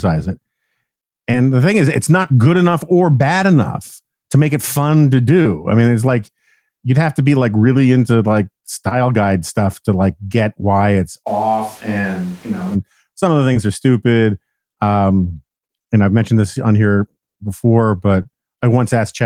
criticize it? And the thing is, it's not good enough or bad enough to make it fun to do. I mean, it's like you'd have to be like really into like style guide stuff to like get why it's off and you know, and some of the things are stupid. Um, and I've mentioned this on here before, but I once asked